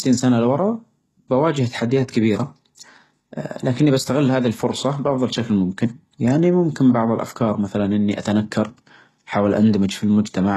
سنة لورا بواجه تحديات كبيرة اه لكني بستغل هذي الفرصة بافضل شكل ممكن يعني ممكن بعظ الافكار مثلا اني اتنكر احاول اندمج في المجتمع